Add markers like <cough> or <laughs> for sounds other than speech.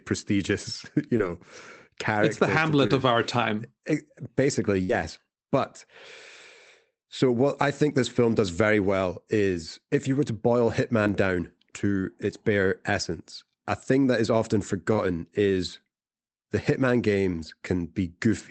prestigious, <laughs> you know, character. It's the Hamlet of our time. It, eh, basically, yes. But so, what I think this film does very well is if you were to boil Hitman down to its bare essence, a thing that is often forgotten is the Hitman games can be goofy